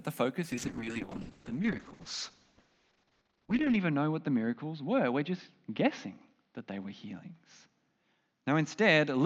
the focus isn't really on the miracles? We don't even know what the miracles were. We're just guessing that they were healings. Now, instead,